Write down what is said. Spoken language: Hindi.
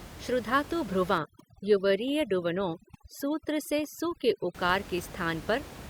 श्नुधातुभ्रुवां य्वोरियडुवङौ सूत्र से सु के उकार के स्थान पर